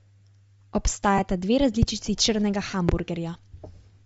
Obstajata dve različici črnega hamburgerja.